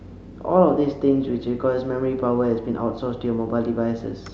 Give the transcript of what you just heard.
all of these things which requires memory power has been outsourced to your mobile devices